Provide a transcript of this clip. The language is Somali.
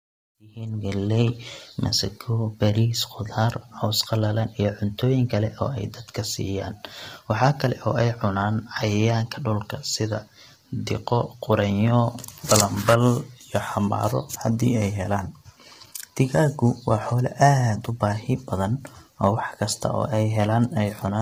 ka mid yihiin galley, masago, bariis, qudaar, caws qalalan iyo cuntooyin kale oo ay dadka siiyaan. Waxaa kale oo ay cunaan cayayaanka dhulka sida diqo, quraanyo, balanbal iyo xamaaro haddii ay helaan. Digaagu waa xoolo aad u baahi badan oo wax kasta oo ay helaan ay cunaan